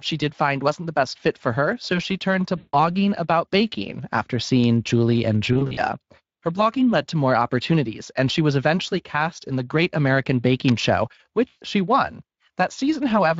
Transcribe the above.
she did find wasn't the best fit for her, so she turned to blogging about baking after seeing Julie and Julia. Her blogging led to more opportunities, and she was eventually cast in the Great American Baking Show, which she won. That season, however,